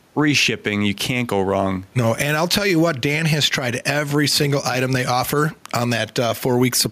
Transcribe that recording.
Free shipping. You can't go wrong. No, and I'll tell you what, Dan has tried every single item they offer on that uh, four week